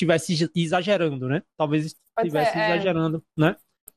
estivesse exagerando, né? Talvez estivesse ser, é. exagerando, né?